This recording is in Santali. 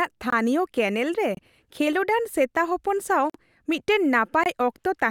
ᱛᱷᱟᱹᱱᱤᱭᱚ ᱠᱮᱱᱮᱞ ᱨᱮ ᱠᱷᱮᱞᱳᱰᱟᱱ ᱥᱮᱛᱟ ᱦᱚᱯᱚᱱ ᱥᱟᱶ ᱢᱤᱫᱴᱟᱝ ᱱᱟᱯᱟᱭ ᱚᱠᱛᱚ